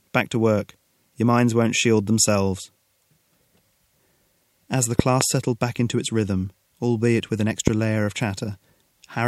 back to work. Your minds won't shield themselves. As the class settled back into its rhythm, albeit with an extra layer of chatter, Harris